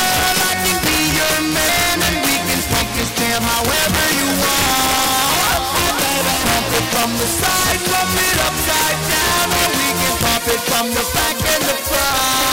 girl, I can be your man, and we can pump this jam however you want. Hey, baby, pump it from the side, pump it upside down, or we can pump it from the back and